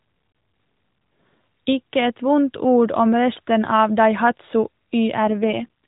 Ikke et vondt ord om resten av Daihatsu YRV.